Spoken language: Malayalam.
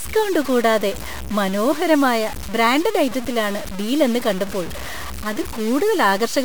ഡിസ്ക്കൗണ്ട് കൂടാതെ മനോഹരമായ, ബ്രാൻഡഡ് ഐറ്റത്തിലാണ് ഡീൽ എന്ന് കണ്ടപ്പോൾ അത് കൂടുതൽ ആകർഷകമായി